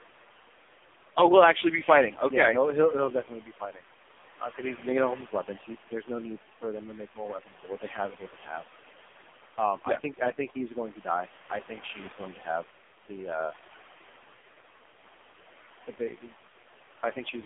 Oh, we'll actually be fighting. Okay. Yeah, he'll he'll, he'll definitely be fighting because uh, he's made all his weapons. He, there's no need for them to make more weapons. What they have is what they have. Um, yeah. I think I think he's going to die. I think she's going to have the uh, the baby. I think she's